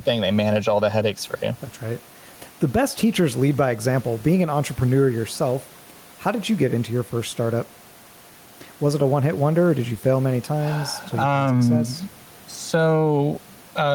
thing. They manage all the headaches for you. That's right. The best teachers lead by example. Being an entrepreneur yourself, how did you get into your first startup? Was it a one-hit wonder? did you fail many times? um, success? So,